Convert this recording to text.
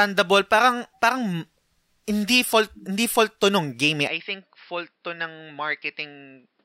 understandable. Good. Parang, parang, hindi fault, hindi fault to nung game eh. I think fault to ng marketing